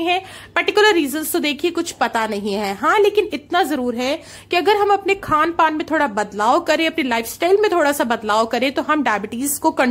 हैं particular reason तो देखिए कुछ पता नहीं है हाँ लेकिन इतना जरूर है कि अगर हम अपने खान पान में थोड़ा बदलाव करें अपनी लाइफ में थोड़ा सा बदलाव करें करें तो हम डायबिटीज को